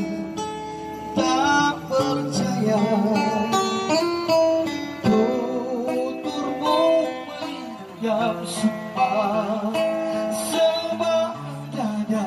tak percaya sumpah Sebab dada